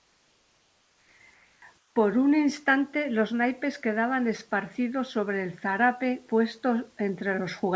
por un instante los naipes quedaban esparcidos sobre el zarape puesto entre los